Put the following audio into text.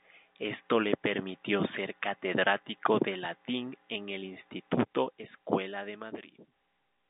Esto le permitió ser catedrático de Latín en el Instituto-Escuela de Madrid.